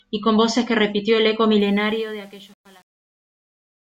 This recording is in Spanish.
y con voces que repitió el eco milenario de aquellos palacios